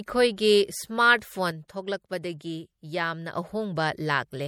ꯑꯩꯈꯣꯏꯒꯤ ꯁ꯭ꯃꯥꯔꯠꯐꯣꯟ ꯊꯣꯛꯂꯛꯄꯗꯒꯤ ꯌꯥꯝꯅ ꯑꯍꯣꯡꯕ ꯂꯥꯛꯂꯦ꯫